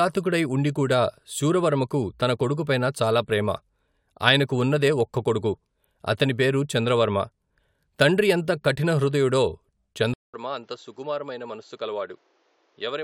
కిరాతకుడై ఉండి కూడా శూరవర్మకు తన కొడుకు పైన చాలా ప్రేమ. ఆయనకు ఉన్నదే ఒక్క కొడుకు. అతని పేరు చంద్రవర్మ. తండ్రి ఎంత కఠిన హృదయుడో చంద్రవర్మ అంత సుకుమారమైన మనస్సుకల వాడు. ఎవరి